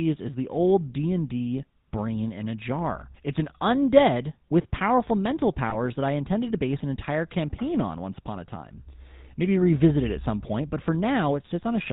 is the old D&D brain in a jar. It's an undead with powerful mental powers that I intended to base an entire campaign on once upon a time. Maybe revisit it at some point, but for now, it sits on a